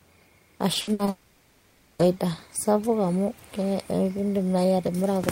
ashu faida, amu idim naaji atimira